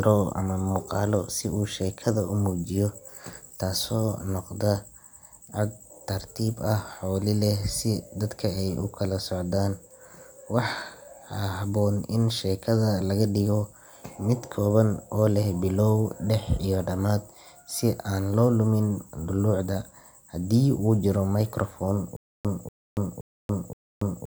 ama muuqaallo si uu sheekada u muujiyo, taasoo kor u qaadaysa fahamka. Hadalka waa inuu noqdaa mid cad, tartiib ah oo xawli leh si dadka ay ula socdaan. Waxaa habboon in sheekada laga dhigo mid kooban oo leh bilow, dhex iyo dhammaad si aan la lumin dulucda. Haddii uu jiro microphone,